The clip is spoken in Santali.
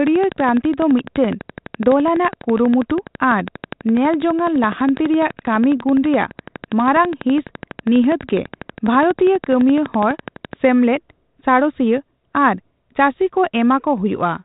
ᱦᱟᱹᱲᱭᱟᱹᱨ ᱠᱨᱟᱱᱛᱤ ᱫᱚ ᱢᱤᱫᱴᱟᱝ ᱫᱚᱞᱟᱱᱟᱜ ᱠᱩᱨᱩᱢᱩᱴᱩ ᱟᱨ ᱧᱮᱞᱡᱚᱝᱼᱟᱱ ᱞᱟᱦᱟᱱᱛᱤ ᱨᱮᱭᱟᱜ ᱠᱟᱹᱢᱤᱜᱩᱱ ᱨᱮᱭᱟᱜ ᱢᱟᱨᱟᱝᱦᱤᱸᱥ ᱱᱤᱦᱟᱹᱛᱜᱮ ᱵᱷᱟᱨᱚᱛᱤᱭᱚ ᱠᱟᱹᱢᱤᱭᱟᱹ ᱦᱚᱲ, ᱥᱮᱢᱞᱮᱫ, ᱥᱟᱬᱮᱥᱤᱭᱟᱹ ᱟᱨ ᱪᱟᱥᱤᱠᱚ ᱮᱢᱟᱠᱚ ᱦᱳᱭᱳᱜᱼᱟ ᱾